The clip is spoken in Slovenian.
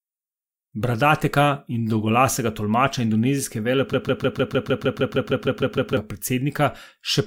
Bradatega in dolgolasega tolmača indonezijske veleposlanice predsednika še